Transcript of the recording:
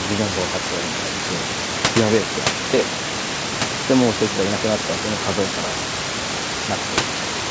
自分が張って割に帰って、やべえってなって、でもうそいつらいなくなった後に数えたらなくて、